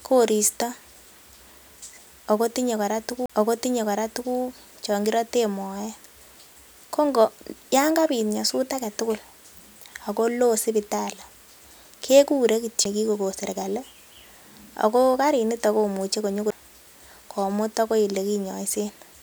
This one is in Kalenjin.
koristo ago tinye kora tuguk chon kiroten moet. Yan kabit nyasut age tugul ago loo sipitalit kegure kityo ni kigokon serkalit ago karinito komuche konyokotoret komut agoi ole kinyoisen